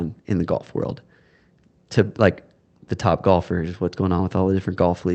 in the golf world to like the top golfers, what's going on with all the different golf